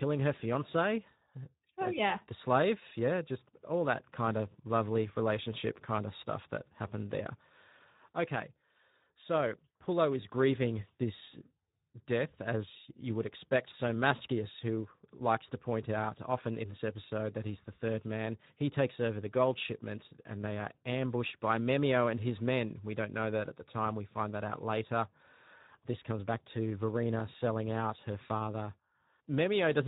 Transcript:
killing her fiance? oh, yeah. the slave, yeah, just all that kind of lovely relationship kind of stuff that happened there. Okay, so Pullo is grieving this death as you would expect. So Mascius, who likes to point out often in this episode that he's the third man, he takes over the gold shipment and they are ambushed by Memmio and his men. We don't know that at the time, we find that out later. This comes back to Vorena selling out her father Memmio doesn't